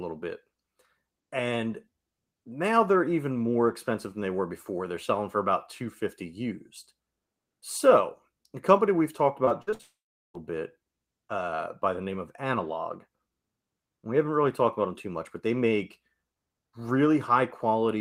little bit, and now they're even more expensive than they were before. They're selling for about two fifty used. So the company we've talked about just bit uh, by the name of Analog. We haven't really talked about them too much, but they make really high quality